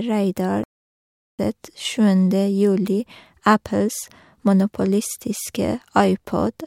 Reidar Spigseth 7. juli Apples monopolistiske iPod-